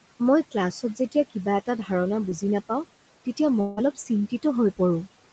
মই ক্লাছত যেতিয়া কিবা এটা ধাৰণা বুজি নাপাও তেতিয়া অলপ চিন্তিত হৈ পৰোঁ।